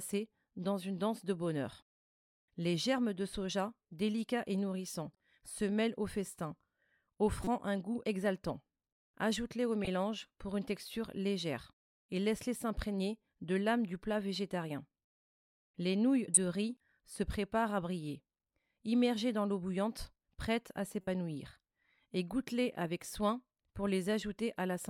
dans une danse de bonheur. Les germes de soja, délicats et nourrissants, se mêlent au festin, offrant un goût exaltant. Ajoute-les au mélange pour une texture légère, et laisse-les s'imprégner de l'âme du plat végétarien. Les nouilles de riz se préparent à briller, immergées dans l'eau bouillante, prêtes à s'épanouir, et goûte-les avec soin pour les ajouter à la